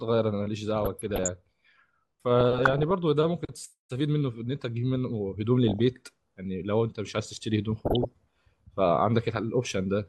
اتغير انا ماليش دعوه كده يعني فيعني برضو ده ممكن تستفيد منه في ان انت تجيب منه هدوم للبيت يعني لو انت مش عايز تشتري هدوم خروج فعندك الح- الاوبشن ده